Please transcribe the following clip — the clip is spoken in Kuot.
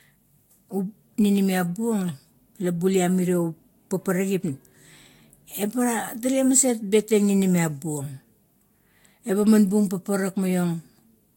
ninimiap buong la buliam, mirie pagaragip leba tele maset beteng ninimiap buong. Eba man bung paparakmaiong